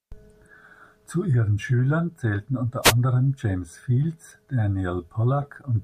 Zu ihren Schülern zählten unter anderem James Fields, Daniel Pollack und